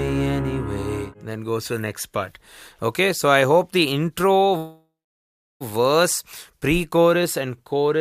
then goes to the next part. Okay, so I hope the intro, verse, pre chorus, and chorus